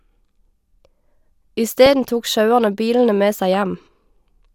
Isteden tok sjauerne bilene med seg hjem.